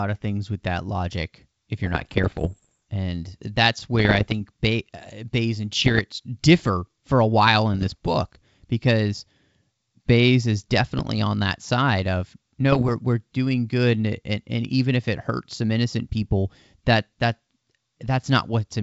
of things with that logic if you're not careful. And that's where I think uh, Baze and Chirrut differ for a while in this book because Baze is definitely on that side of no, we're we're doing good, and, and, and even if it hurts some innocent people, that that that's not what's